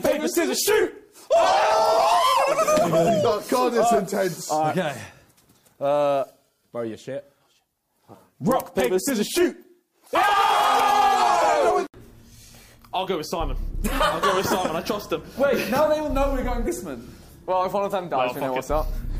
paper, scissors, shoot! Oh! oh God, it's intense. Okay. Uh, your shit. Rock, paper, scissors, shoot! Oh! I'll go with Simon. I'll go with Simon. I trust him. Wait, now they all know we're going basement. Well, if one of them dies, well, we know what's up.